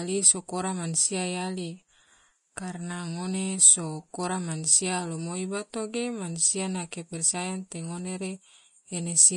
so kora mansia yali, karana ngone so kora mansia alumoi bato ge mansia na kepercayaan te ngone re ena